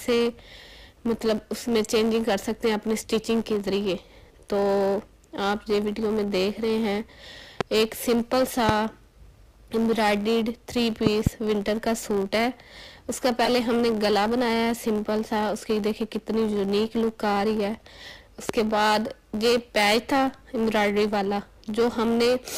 मतलब उसमें चेंजिंग कर सकते हैं अपने स्टिचिंग के ज़रिए तो आप ये वीडियो में देख रहे हैं एक सिंपल सा एम्ब्रॉयड थ्री पीस विंटर का सूट है उसका पहले हमने गला बनाया है सिंपल सा उसकी देखिए कितनी यूनिक लुक आ रही है उसके बाद ये पैच था एम्ब्रॉयडरी वाला जो हमने